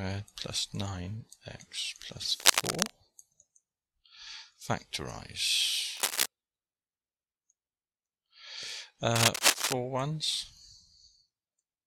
plus 9x plus 4. Factorize. Uh, four ones.